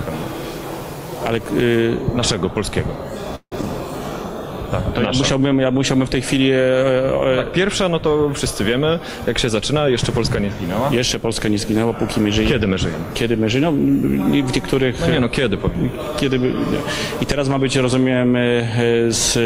hymnu? Ale yy, naszego, polskiego. No tak. ja musiałbym, ja musiałbym w tej chwili... E, e, e, tak, pierwsza, no to wszyscy wiemy, jak się zaczyna, jeszcze Polska nie zginęła. Jeszcze Polska nie zginęła, póki my żyjemy. Kiedy my żyjemy? Kiedy my żyjemy? No, w niektórych... No nie no, kiedy powiem. Kiedy... I teraz ma być, rozumiem, z